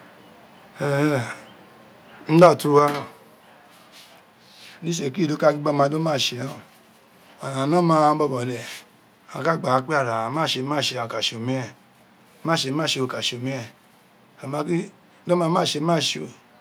datu wa ren o diitsekrido ka gin gbe oma do ima tse ren aghan no ma ghan bobo de matse matse agha ka tse matse agha ka tse omiren ma tse matse oka tse omiren a ma gin di oma ma tseu maa tseu we